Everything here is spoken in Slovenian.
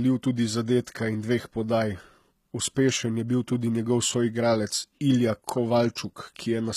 tudi zadetka in dveh podaj, Uspešen je bil tudi njegov soigralec Ilja Kovalčuk, ki je